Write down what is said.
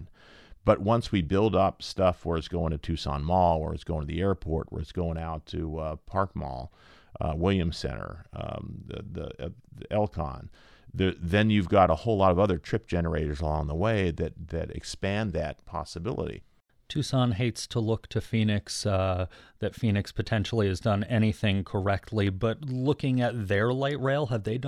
But once we build up stuff where it's going to Tucson Mall, where it's going to the airport, where it's going out to uh, Park Mall, uh, Williams Center, um, the, the, uh, the El Con, the, then you've got a whole lot of other trip generators along the way that, that expand that possibility. Tucson hates to look to Phoenix, uh, that Phoenix potentially has done anything correctly, but looking at their light rail, have they